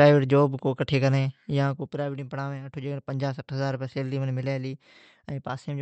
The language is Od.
پرائویٹ جاب کٹھی کریں۔ پرائویٹیم پڑھاویں، اٹھو منی پنجاھ سٹھ ھزار سیلری ملنی جا لی، ایں پاسیم